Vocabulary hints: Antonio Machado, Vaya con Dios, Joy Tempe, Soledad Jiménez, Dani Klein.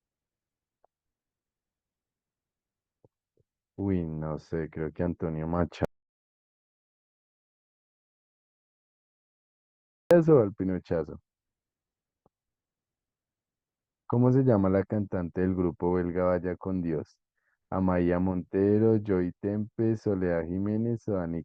Uy, no sé, creo que Antonio Machado, ¿sabías o al pinochazo? ¿Cómo se llama la cantante del grupo belga Vaya con Dios? Amaya Montero, Joy Tempe, Soledad Jiménez o Dani